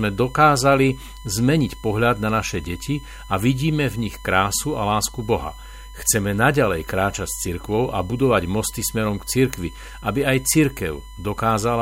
sme dokázali zmeniť pohľad na naše deti a vidíme v nich krásu a lásku Boha. Chceme naďalej kráčať s cirkvou a budovať mosty smerom k cirkvi, aby aj cirkev dokázala